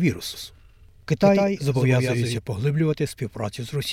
коронавірусу. Китай зобов'язується поглиблювати співпрацю з